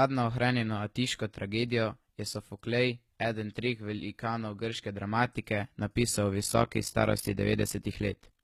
Zadnjo ohranjeno atiško tragedijo je Sofoklej, eden treh velikanov grške dramatike, napisal v visoki starosti devetdesetih let.